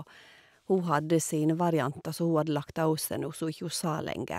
Og hun hadde sine varianter som hun hadde lagt av seg nå, som ikke hun sa lenger.